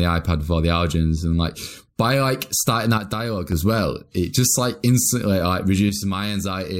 the iPad with all the allergens, and like by like starting that dialogue as well, it just like instantly like reduces my anxiety,